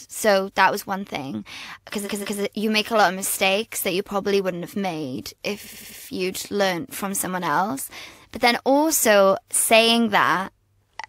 so that was one thing because you make a lot of mistakes that you probably wouldn't have made if you'd learned from someone else but then also saying that